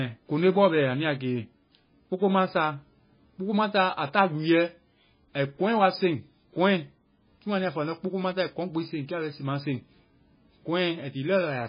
koŋnde bɔ bɛ anu ya ke kpokpomasa, kpokpomasa, a taa lúuɛ, ai kɔŋɛ wa seŋ. Kɔŋɛ! Kiimu anu ya fɔ, andɔ kpokpomasaa ai kɔŋɛ gbi seŋ kɛ a be seŋ kɔŋgɛ ai ti lɛolɛ, aya